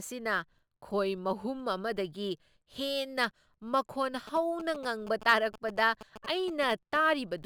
ꯑꯁꯤꯅ ꯈꯣꯏ ꯃꯍꯨꯝ ꯑꯃꯗꯒꯤ ꯍꯦꯟꯅ ꯃꯈꯣꯟ ꯍꯧꯅ ꯉꯪꯕ ꯇꯥꯔꯛꯄꯗ ꯑꯩꯅ ꯇꯥꯔꯤꯕꯗꯨ